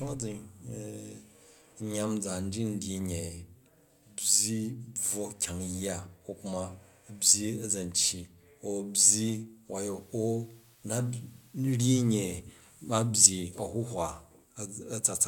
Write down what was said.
cong aza̱n nyam nzaan ji ndyi nye tyyi bvwo kyang yya ko kum. a byyi a̱zan cyi an byyi ayo au na ryyi a̱ huhwa a̱tsatsak